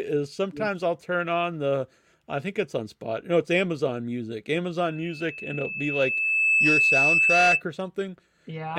is sometimes I'll turn on the I think it's on Spot. No, it's Amazon Music. Amazon Music, and it'll be like your soundtrack or something. Yeah.